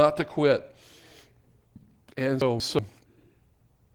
not to quit. And so,